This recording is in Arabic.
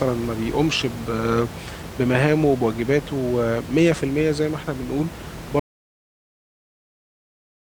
ما بيقومش ب- بمهامه وبواجباته 100% زي ما احنا بنقول برضه